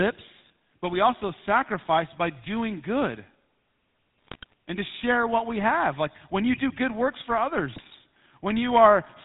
lips, but we also sacrifice by doing good and to share what we have. Like when you do good works for others, when you are